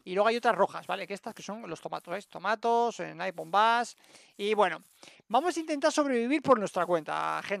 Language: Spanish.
Y luego hay otras rojas, ¿vale? Que estas que son los tomatos, ¿veis? Tomatos, hay bombas. Y bueno, vamos a intentar sobrevivir por nuestra cuenta, gente.